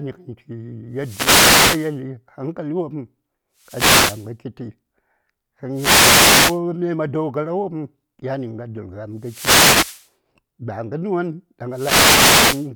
gən chi kya yelli hankali wopm a dulga:mgə kitti kome madogara wopm yani gən a dulga:mgə kitti ba gərwon daŋ a latsə yawon